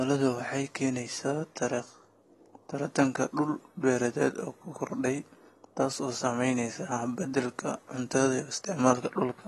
cimiladu waxay keenaysaa tartanka dhul-beereed oo korodhay, taasoo saamaynaysa haqab-beelka cuntada iyo isticmaalka dhulka.